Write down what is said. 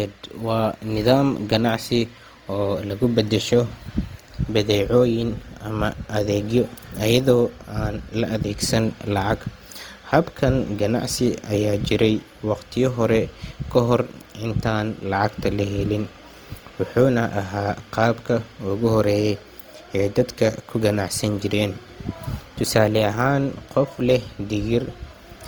trade wa nidham ganacsi oo lagubadasho badhecoyin ama adhegyo ayadho ann laadhegsan lacag, habkan ganacsi aya jiray waqtiyadhan kahor intan lacagta lahelin wuxuna aha qabka ugu horayay ee dadka kuganac san jiren, tusale ahan qof leh digir